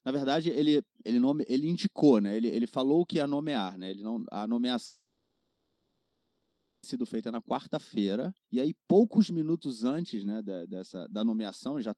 Na verdade, ele, ele, nome, ele indicou, né? ele, ele falou que ia nomear, né? ele não, a nomeação sido feita na quarta-feira, e aí poucos minutos antes né, da, dessa, da nomeação, já